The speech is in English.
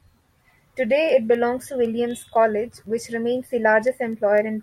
Today, it belongs to Williams College, which remains the largest employer in